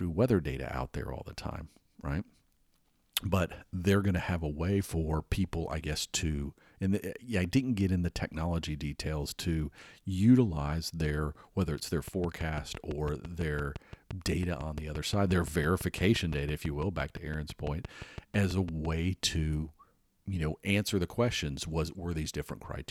weather data out there all the time, right? But they're going to have a way for people, I guess, to and the, yeah, I didn't get in the technology details to utilize their whether it's their forecast or their data on the other side, their verification data, if you will, back to Aaron's point, as a way to, you know, answer the questions was were these different